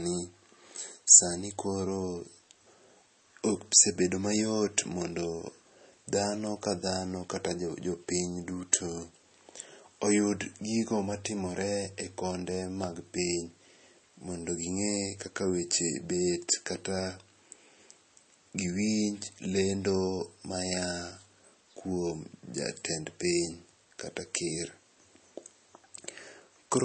sani koro okosebedo mayot mondo dhano kadhano kata jopiny duto oyud gigo matimore e konde mag piny mondo ging'e kaka weche bet kata giwinj lendo maya kuom jatend piny kata ker. Koro